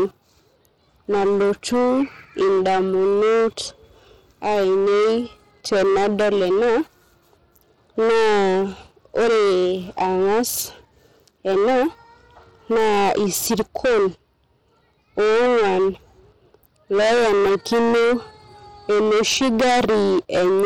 nalotu idamunot ainei tenadol enaa naa ore ang'as enaa naa irsikon onguan loenikino enoshi gari enye.